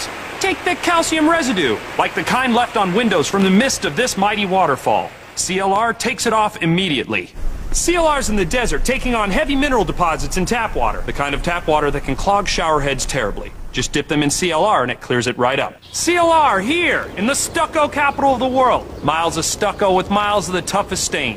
Take the calcium residue, like the kind left on windows from the mist of this mighty waterfall. CLR takes it off immediately. CLR's in the desert, taking on heavy mineral deposits in tap water, the kind of tap water that can clog shower heads terribly. Just dip them in CLR and it clears it right up. CLR here in the stucco capital of the world. Miles of stucco with miles of the toughest stains.